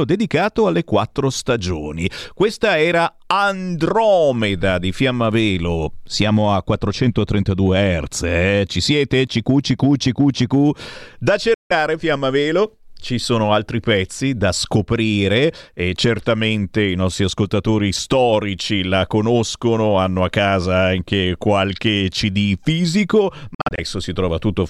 dedicato alle quattro stagioni. Questa era Andromeda di Fiammavelo. Siamo a 432 Hz, eh? Ci siete? CQ, CQ, CQ, CQ. Da cercare Fiammavelo ci sono altri pezzi da scoprire e certamente i nostri ascoltatori storici la conoscono, hanno a casa anche qualche CD fisico, ma adesso si trova tutto